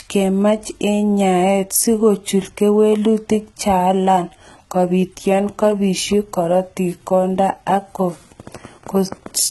kemach enyet sikochul keweleutik chealan kobit yon kobisyi korotik konda ak kostokei